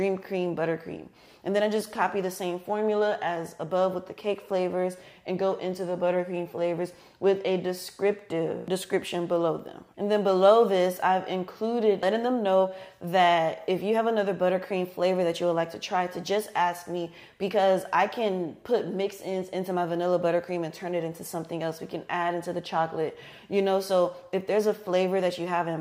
dream cream buttercream. And then I just copy the same formula as above with the cake flavors and go into the buttercream flavors with a descriptive description below them. And then below this, I've included letting them know that if you have another buttercream flavor that you would like to try to just ask me because I can put mix-ins into my vanilla buttercream and turn it into something else. We can add into the chocolate, you know, so if there's a flavor that you have in